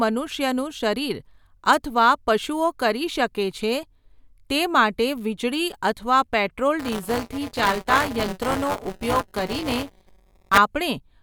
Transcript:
મનુષ્યનું શરીર અથવા પશુઓ કરી શકે છે, તે માટે વીજળી અથવા પેટ્રોલ ડિઝલથી ચાલતા યંત્રોનો ઉપયોગ કરીને, આપણે